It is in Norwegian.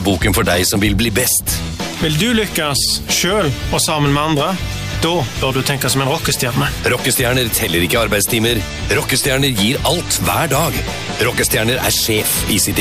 boken for deg som vil bli best. Vil du lykkes sjøl og sammen med andre? Da bør du tenke som en rockestjerne. Rockestjerner teller ikke arbeidstimer. Rockestjerner gir alt hver dag. Rockestjerner er sjef i sitt